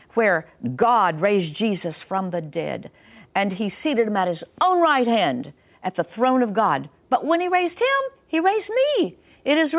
where God raised Jesus from the dead and he seated him at his own right hand at the throne of God. But when he raised him, he raised me. It is